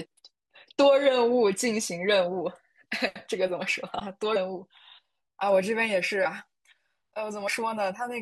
多任务进行任务，这个怎么说啊多任务啊，我这边也是，呃，怎么说呢？它那